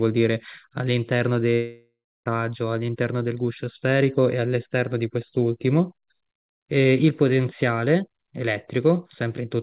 vuol dire all'interno del raggio, all'interno del guscio sferico e all'esterno di quest'ultimo, e il potenziale elettrico, sempre in tutto